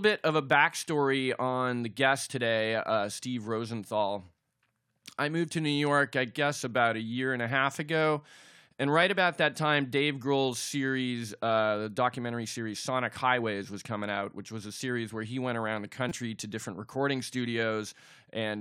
bit of a backstory on the guest today, uh, Steve Rosenthal. I moved to New York, I guess, about a year and a half ago. And right about that time, Dave Grohl's series, uh, documentary series Sonic Highways, was coming out, which was a series where he went around the country to different recording studios and